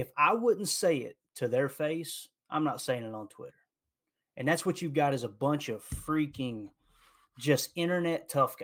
If I wouldn't say it to their face, I'm not saying it on Twitter. And that's what you've got is a bunch of freaking just internet tough